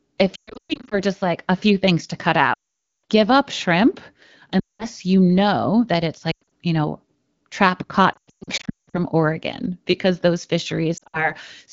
if you're looking for just like a few things to cut out, give up shrimp unless you know that it's like, you know, trap caught pink shrimp from Oregon because those fisheries are